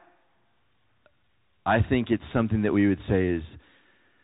I think it's something that we would say is